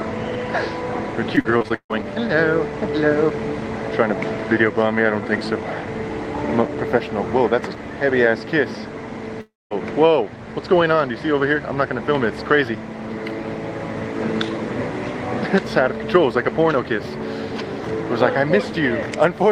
or cute girls like going hello, hello, trying to video bomb me. I don't think so. I'm a professional. Whoa, that's a heavy ass kiss. Whoa, whoa. What's going on? Do you see over here? I'm not gonna film it. It's crazy. it's out of control. It's like a porno kiss. It was like, I missed you. Unfortunate